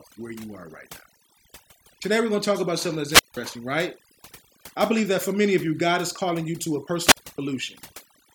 where you are right now? Today, we're going to talk about something that's interesting, right? I believe that for many of you, God is calling you to a personal revolution.